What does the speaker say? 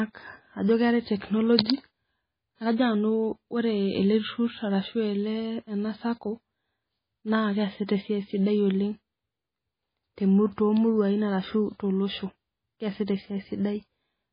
ajo keetae technology neeku kajo nanu ore ele turur arashu ele ena sacco naa keesiata esiai sidai oleng toomuruai ashu tolosho keesiata esiai sidai